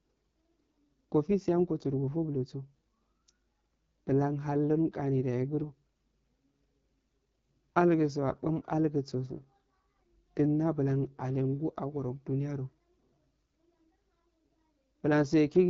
fafisiyanko tsodu gofu bulatso bilannal non ngani nda agidu angiso abun algitsoso dinda bilan alengu agoranduniya do bilanso akigi